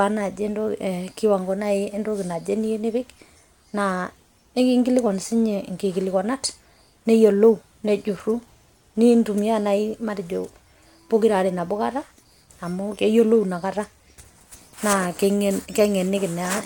naji kiwango entoki naje niyieu nipik. Naa ekinkilikwan sinye inkikilikwanat, neyiolou, nejurru, nintumiaa nai matejo pokira nabo kata, amu keyiolou inakata, na keng'eniki naa